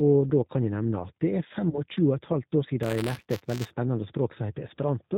Og da kan jeg nevne at det er fem og tjue og et halvt år sia jeg lærte et veldig spennende språk som heter esperanto.